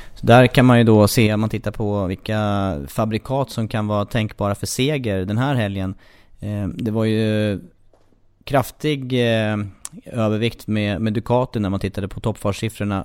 Där kan man ju då se, om man tittar på vilka fabrikat som kan vara tänkbara för seger den här helgen. Eh, det var ju kraftig eh, övervikt med, med Ducati när man tittade på toppfartssiffrorna